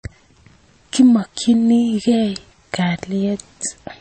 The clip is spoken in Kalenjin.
Kimokchini key kalyet